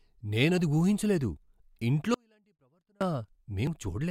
నేనది ఊహించలేదు. ఇంట్లో మేము చూడలేదు.